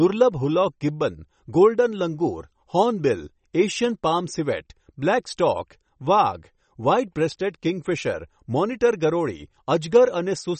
દુર્લભ hoolock gibbon, golden langur, hornbill, Asian palm civet, black stork, વાઘ, white breasted kingfisher, monitor ગરોળી, અજગર અને